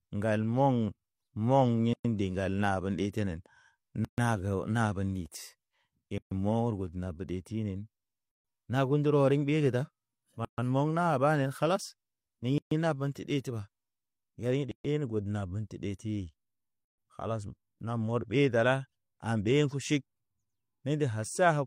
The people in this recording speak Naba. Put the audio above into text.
Mɔŋ yḛ ndeŋgal na ba ndetenen nagew nabe nitʃ, e mɔr ɔr god na be tinen. Na gundurɔ ɔriŋ beeg da man mɔŋ na ba ne kalas. Ni yi na ban te ɗe teɓa, yayi ɗen gudna bən ti ɗeti. Kalas nam mɔr dala, an ɗen kuʃik, mende ka saako